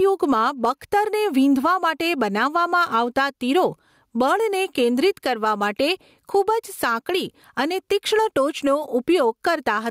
યુગમાં બખ્તરને વીંધવા માટે બનાવવામાં આવતા તીરો બળને કેન્દ્રિત કરવા માટે ખૂબ જ સાંકડી અને તીક્ષ્ણ ટોચનો ઉપયોગ કરતા